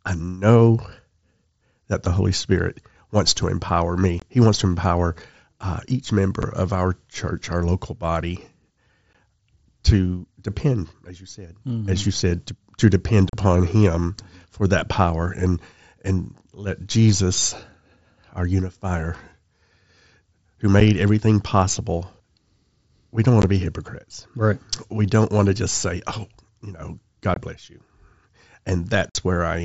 I know that the Holy Spirit wants to empower me, He wants to empower uh, each member of our church, our local body, to depend, as you said, mm-hmm. as you said, to, to depend upon Him for that power and and let Jesus, our unifier, who made everything possible, we don't want to be hypocrites. Right. We don't want to just say, oh, you know, God bless you. And that's where I